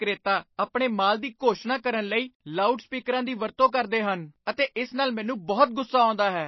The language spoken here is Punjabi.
ਵਿਕਰੇਤਾ ਆਪਣੇ ਮਾਲ ਦੀ ਘੋਸ਼ਣਾ ਕਰਨ ਲਈ ਲਾਊਡ ਸਪੀਕਰਾਂ ਦੀ ਵਰਤੋਂ ਕਰਦੇ ਹਨ ਅਤੇ ਇਸ ਨਾਲ ਮੈਨੂੰ ਬਹੁਤ ਗੁੱਸਾ ਆਉਂਦਾ ਹੈ।